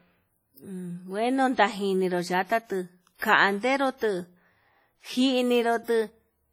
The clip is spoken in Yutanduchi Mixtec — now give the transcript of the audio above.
uun ngueno tajininro yata tuu kanderu tuu njiniru tuu,